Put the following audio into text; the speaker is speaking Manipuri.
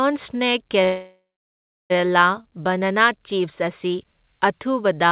ꯁ꯭ꯅꯦꯛ ꯀꯦꯔꯦꯂꯥ ꯕꯅꯥꯅꯥ ꯆꯤꯞꯁ ꯑꯁꯤ ꯑꯊꯨꯕꯗ